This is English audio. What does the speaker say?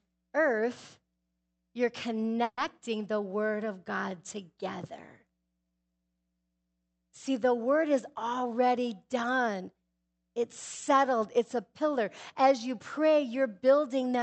earth, you're connecting the word of God together. See, the word is already done. It's settled, it's a pillar. As you pray, you're building